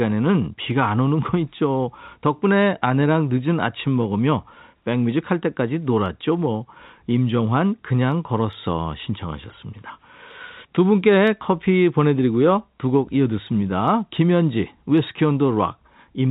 시간에는 비가 안 오는 거 있죠. 덕분에 아내랑 늦은 아침 먹으며 백뮤직 할 때까지 놀았죠, 뭐. 임종환, 그냥 걸었어. 신청하셨습니다. 두 분께 커피 보내드리고요. 두 곡 이어 듣습니다. 김현지, 위스키 온 더 락,